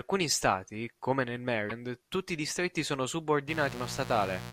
alcuni Stati, come nel Maryland, tutti i distretti sono subordinati governo statale.